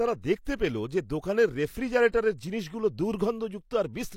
দেখতে পেল যে, দোকানের রেফ্রিজারেটরের জিনিসগুলো দুর্গন্ধযুক্ত আর বিশ্রী